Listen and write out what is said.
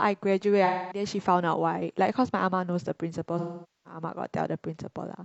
I graduate she found out why like because my ah ma knows the principal ma got tell the principal lah